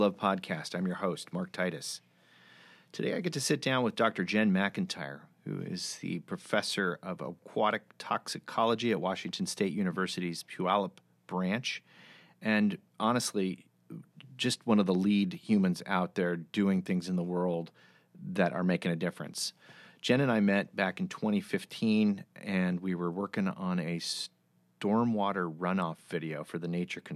Love podcast. I'm your host, Mark Titus. Today I get to sit down with Dr. Jen McIntyre, who is the professor of aquatic toxicology at Washington State University's Puyallup branch. And honestly, just one of the lead humans out there doing things in the world that are making a difference. Jen and I met back in 2015, and we were working on a stormwater runoff video for the Nature